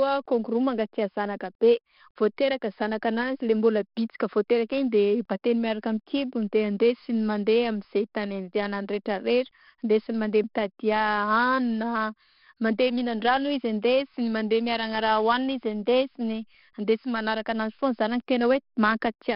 kangoroa mankatia zanaka be; vao teraka zagnakan'azy le mbôla bisika vao teraka igny de bateny miaraka amin'ny kibony de andesiny mandeha am'zay tany andeagnany retraretra ndesiny mandeha mitady a hanina; mandeha minan-drano izy andesiny mandeha miaragna raha hohanina izy andesiny andesiny magnaraka anazy foagnaa ny zanany tena hoe mankatia